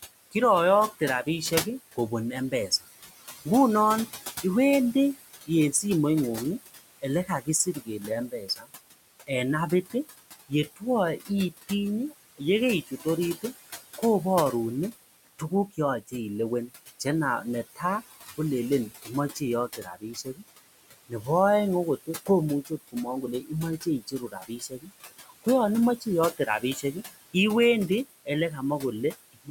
Iwendi olekakisir kelee (mpesa) eng (app) itiny ichut orit atya ilewen oleimeche iyokte isir (number) ichotok imeche isir